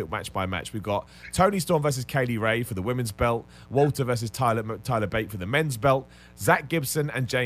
it match by match. We've got Toni Storm versus Kay Lee Ray for the women's belt, Walter versus Tyler, Tyler Bate for the men's belt, Zack Gibson and James